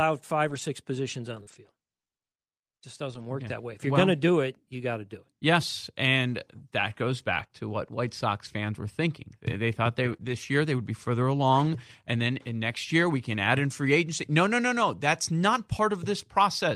out five or six positions on the field just doesn't work yeah. that way. If you're well, going to do it, you got to do it. Yes, and that goes back to what White Sox fans were thinking. They, they, thought they this year they would be further along, and then in next year we can add in free agency. No, no, no, no. That's not part of this process.